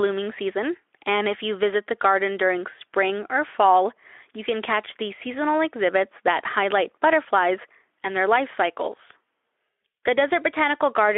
blooming season. And if you visit the garden during spring or fall, you can catch the seasonal exhibits that highlight butterflies and their life cycles. The Desert Botanical Garden